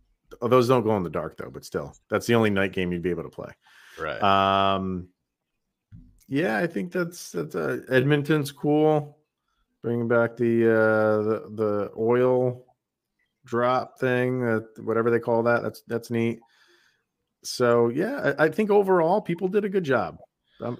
Oh, those don't go in the dark though, but still, that's the only night game you'd be able to play. Right. Um, yeah, I think that's that's uh, Edmonton's cool. Bringing back the uh, the, the oil drop thing that whatever they call that that's that's neat so yeah I, I, think overall people did a good job I'm,